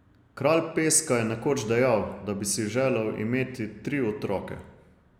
Kralj peska je nekoč dejal, da bi si želel imeti tri otroke.